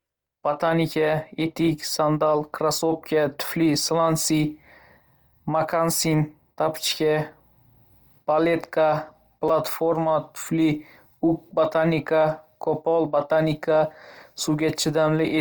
Botinka, etik, sandal, krossovka, tufli, slansi, mokasin, tapochka, baletka, platforma tufli, ugg botinka, qo‘pol botinka, suvga chidamli